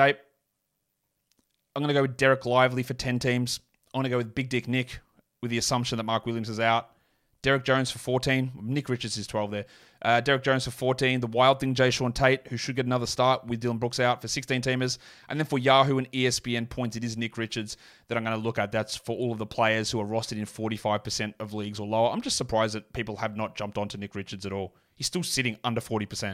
day. I'm going to go with Dereck Lively for 10 teams. I'm going to go with Big Dick Nick with the assumption that Mark Williams is out. Derrick Jones for 14. Nick Richards is 12 there. Uh, Derrick Jones for 14. The wild thing, Jae'Sean Tate, who should get another start with Dillon Brooks out for 16 teamers. And then for Yahoo and ESPN points, it is Nick Richards that I'm going to look at. That's for all of the players who are rostered in 45% of leagues or lower. I'm just surprised that people have not jumped onto Nick Richards at all. He's still sitting under 40%.